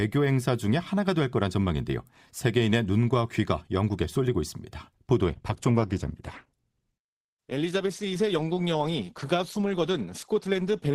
외교 행사 중에 하나가 될 거란 전망인데요. 세계인의 눈과 귀가 영국에 쏠리고 있습니다. 보도에 박종각 기자입니다. 엘리자베스 2세 영국 여왕이 그가 숨을 거둔 스코틀랜드